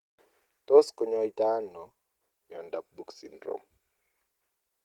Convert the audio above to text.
Tos kinyaita ano miondap Book syndrome.